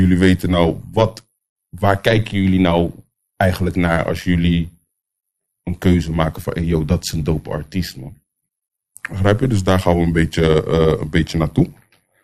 jullie weten, nou, wat, waar kijken jullie nou eigenlijk naar als jullie een keuze maken van, hey, yo, dat is een dope artiest, man. Begrijp je? Dus daar gaan we een beetje, eh, een beetje naartoe.